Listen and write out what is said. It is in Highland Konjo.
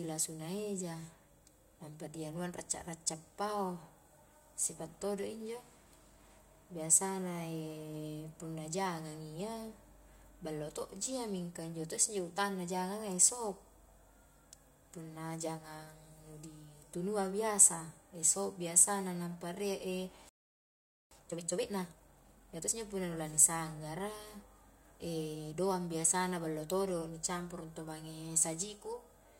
lasuna eja, nampa ni anuang racca racca pao, sipa' todo injo, biasana punna jangang iya, ballo to ji iya, mingka injo to isse utangna jangang a iya sop, punna jangang ditunua biasa, sop biasana nampa rie cobe- cobe na, iya to isse injo punna lani sanggara doang biasana ballo todo, ni campuru intu mange sajiku,